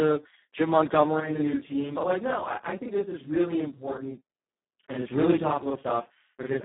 to Jim Montgomery and the new team. But like, no, I, I think this is really important and it's really topical stuff because,